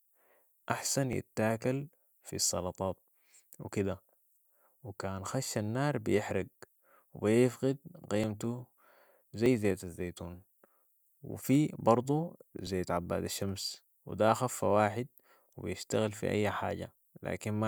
أحسن يتاكل في السلطات و كدة و كان خش النار بيحرق و يفقد قيمتو زي زيت الزيتون و في برضو زيت عباد الشمس و ده اخف واحد و بيشتغل في اي حاجة، لكن ما